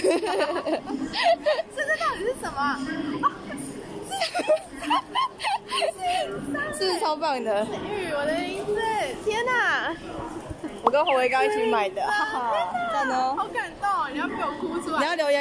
这这到底是什么？哈 哈是超棒的，是玉，我的名字，天哪！我跟侯维刚一起买的，哈哈，真的，好感动，你要被我哭出来？你要留言